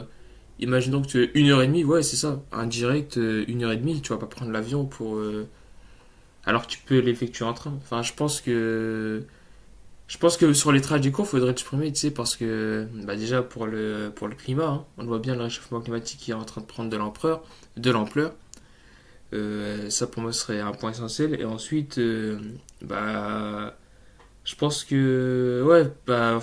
Imaginons que tu es une heure et demie. Ouais, c'est ça. Un direct euh, une heure et demie. Tu vas pas prendre l'avion pour. euh, Alors que tu peux l'effectuer en train. Enfin, je pense que. Je pense que sur les trajets courts, faudrait le supprimer, tu sais, parce que bah déjà pour le pour le climat, hein, on voit bien le réchauffement climatique qui est en train de prendre de l'ampleur, de l'ampleur. Euh, ça pour moi serait un point essentiel. Et ensuite, euh, bah, je pense que, ouais, bah, en